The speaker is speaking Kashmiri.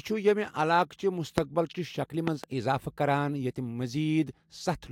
چھُ ییٚمہِ علاقچہِ مستقبل چہ شکلہ منٛز اضافہٕ کران ییٚتہِ مٔزیٖد ستھ